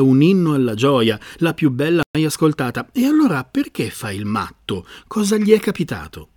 un inno alla gioia, la più bella mai ascoltata. E allora perché fa il matto? Cosa gli è capitato?